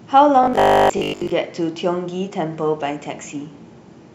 how long does it take to get to Tiong Ghee Temple by taxi